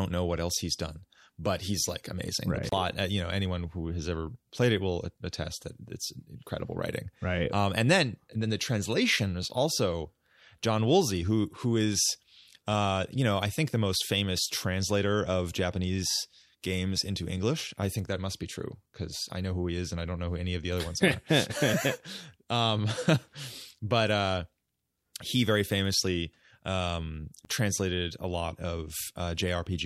don't know what else he's done but he's like amazing. Right. The plot, uh, you know, anyone who has ever played it will attest that it's incredible writing. Right. Um, and then and then the translation is also John Woolsey, who who is, uh, you know, I think the most famous translator of Japanese games into English. I think that must be true because I know who he is and I don't know who any of the other ones are. um, but uh, he very famously um, translated a lot of uh, JRPGs